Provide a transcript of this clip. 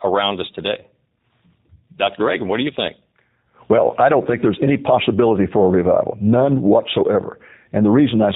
around us today? Dr. Reagan, what do you think? Well, I don't think there's any possibility for a revival, none whatsoever. And the reason I